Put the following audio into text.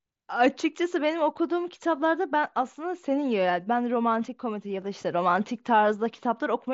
Açıkçası benim okuduğum kitaplarda ben aslında senin gibi yani ben romantik komedi ya da işte romantik tarzda kitaplar okumayı